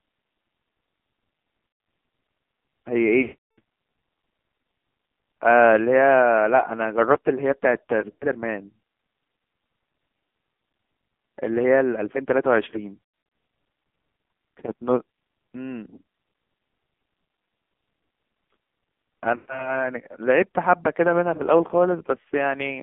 هي ايه آه اللي هي لا انا جربت اللي هي بتاعت سبايدر مان اللي هي ال 2023 كانت نور امم انا يعني لعبت حبه كده منها في الاول خالص بس يعني